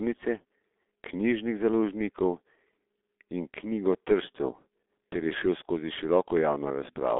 Zbornice knjižnih založnikov in knjigotržcev ter je šel skozi široko javno razpravo.